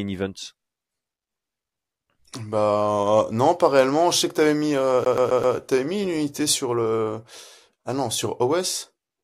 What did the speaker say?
event bah euh, non, pas réellement. Je sais que t'avais mis, euh, t'avais mis une unité sur le. Ah non, sur OS.